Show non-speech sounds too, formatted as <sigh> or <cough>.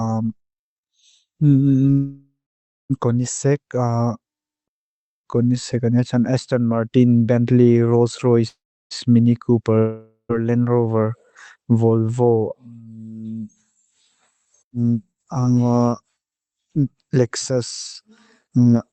<hesitation> Koenigsegg, <hesitation> Aston Martin, Bentley, Rolls-Royce, Mini Cooper, Land Rover, Volvo, <hesitation> Lexus, <hesitation>